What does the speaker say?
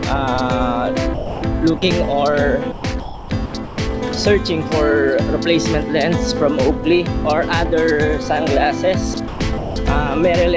uh, looking or searching for replacement lens from Oakley or other sunglasses uh, MRY